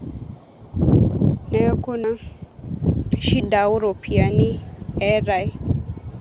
neaku naa shida oropiyiani eetae